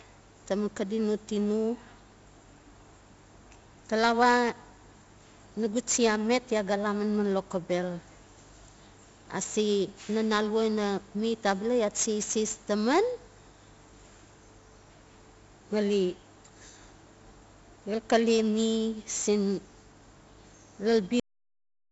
taman xadi no tino, talawa nugu chi a met ya ga la manman lokobel, ase nan alua ina met abala xa tase eses taman ngali xalxale mi sin lalbir yata